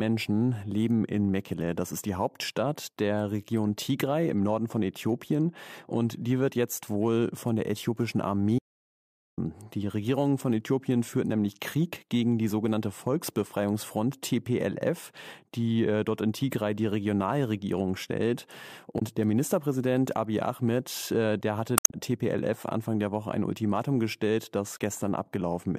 Menschen leben in Mekele. Das ist die Hauptstadt der Region Tigray im Norden von Äthiopien und die wird jetzt wohl von der äthiopischen Armee Die Regierung von Äthiopien führt nämlich Krieg gegen die sogenannte Volksbefreiungsfront TPLF, die äh, dort in Tigray die Regionalregierung stellt. Und der Ministerpräsident Abiy Ahmed, äh, der hatte TPLF Anfang der Woche ein Ultimatum gestellt, das gestern abgelaufen